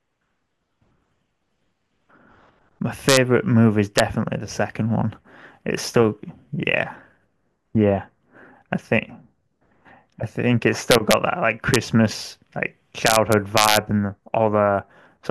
My favorite movie is definitely the second one. It's still, yeah. Yeah, I think I think it's still got that like Christmas like childhood vibe and the- all the sort